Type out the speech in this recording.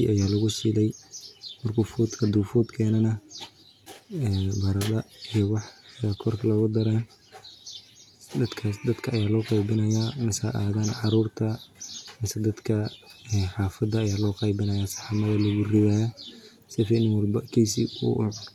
marki uu fuud keeno barada ayaa lagu daraa saxan ayaa lagu ridaa si qof walbo uu uhelo.